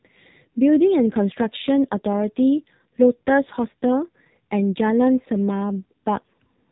Building and Construction Authority Lotus Hostel and Jalan Semerbak